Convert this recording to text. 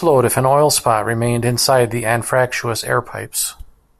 explode if an oil spot remained inside the anfractuous air pipes.